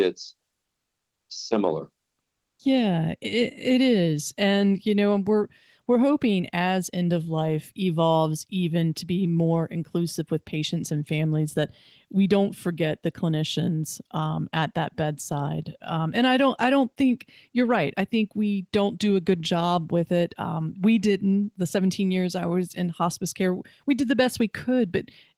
it's similar yeah, it, it is. And, you know, we're, we're hoping as end of life evolves even to be more inclusive with patients and families that we don't forget the clinicians um, at that bedside. Um, and I don't I don't think you're right. I think we don't do a good job with it. Um, we didn't the 17 years I was in hospice care. We did the best we could, but